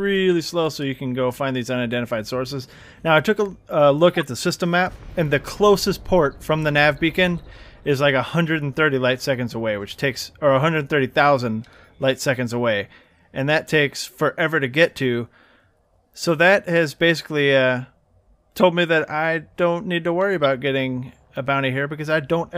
really slow so you can go find these unidentified sources. Now I took a uh, look at the system map, and the closest port from the nav beacon is like 130 light seconds away, which takes or 130,000 light seconds away, and that takes forever to get to. So that has basically uh, told me that I don't need to worry about getting a bounty here because I don't